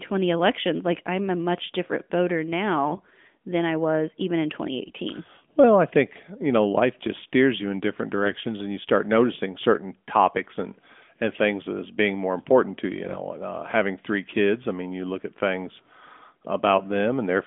elections like i'm a much different voter now than i was even in 2018 well, I think, you know, life just steers you in different directions and you start noticing certain topics and, and things as being more important to you. You know, uh, having three kids, I mean, you look at things about them and their